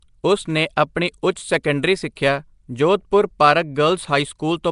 ਉਸ ਨੇ ਆਪਣੀ ਉੱਚ ਸੈਕੰਡਰੀ ਸਿੱਖਿਆ Jodhpur park girls high school ਤੋਂ